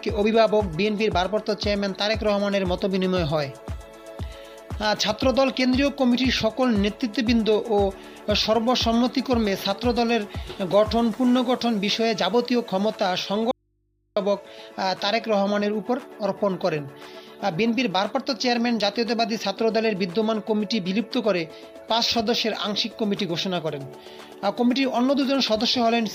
অভিভাবক বিএনপির ভারপ্রাপ্ত চেয়ারম্যান তারেক রহমানের মতবিনিময় হয় ছাত্রদল কেন্দ্রীয় কমিটির সকল নেতৃত্ববৃন্দ ও সর্বসম্মতিক্রমে ছাত্রদলের গঠন পুনর্গঠন বিষয়ে যাবতীয় ক্ষমতা সংগঠনের অভিভাবক তারেক রহমানের উপর অর্পণ করেন বিএনপির ভারপ্রাপ্ত চেয়ারম্যান জাতীয়তাবাদী ছাত্রদলের বিদ্যমান কমিটি বিলুপ্ত করে পাঁচ সদস্যের আংশিক কমিটি ঘোষণা করেন কমিটির অন্য দুজন সদস্য হলেন